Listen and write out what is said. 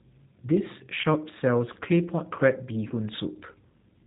This Shop sells Claypot Crab Bee Hoon Soup